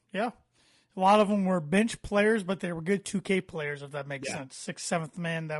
Yeah, a lot of them were bench players, but they were good 2K players, if that makes yeah. sense. Sixth, seventh man that